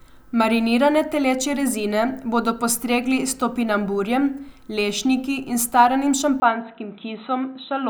Marinirane telečje rezine bodo postregli s topinamburjem, lešniki in staranim šampanjskim kisom s